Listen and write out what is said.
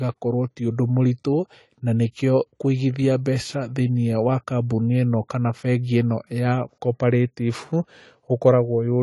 ĩgakorwo ti ũndũ mũritũ. Na nĩkio kũigithia mbeca thĩinĩ wa kambuni ĩno kana thĩinĩ wa bengi ĩno ya Co-opearative ũkoragwo ũrĩ